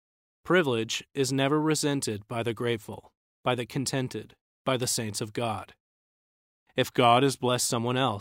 Privilege is never resented by the grateful, by the contented, by the saints of God. If God has blessed someone else